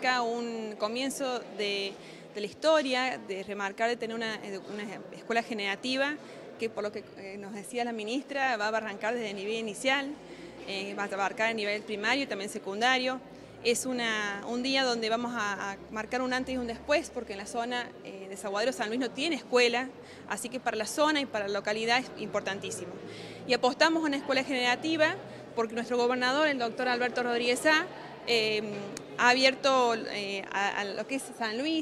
un comienzo de, la historia, de remarcar, de tener una, eh, escuela generativa que por lo que eh, nos decía la ministra va a arrancar desde el nivel inicial, eh, va a abarcar el nivel primario y también secundario. Es un día donde vamos a, marcar un antes y un después porque en la zona de Saguadero San Luis no tiene escuela, así que para la zona y para la localidad es importantísimo. Y apostamos a una escuela generativa porque nuestro gobernador, el doctor Alberto Rodríguez A, em, ha abierto eh, a, lo que es San Luis